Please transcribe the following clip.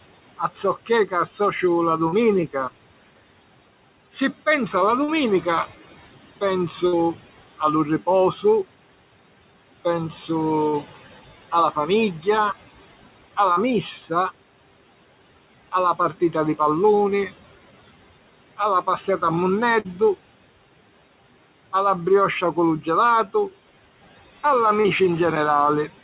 A zocchè ca associu la dumìnica? Si pensu a la dumìnica, pensu a lu riposu, pensu a la famigghia, a la Missa, a la partita di palluni, a la passiata a Munneddu, a la brioscia cu lu gelatu, a l'amici 'n generali.